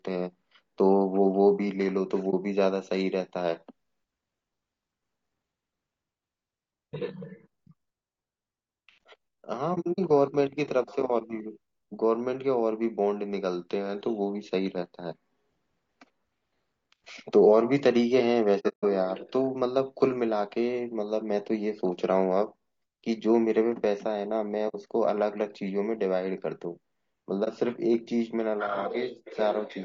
हैं तो वो वो भी ले लो तो वो भी ज्यादा सही रहता है हाँ मतलब गवर्नमेंट की तरफ से और भी गवर्नमेंट के और भी बॉन्ड निकलते हैं तो वो भी सही रहता है तो और भी तरीके हैं वैसे तो यार तो मतलब कुल मिला के मतलब मैं तो ये सोच रहा हूँ अब कि जो मेरे पे पैसा है ना मैं उसको अलग अलग चीजों में डिवाइड कर दूँ मतलब सिर्फ एक चीज में ना लगा के चारों चीजों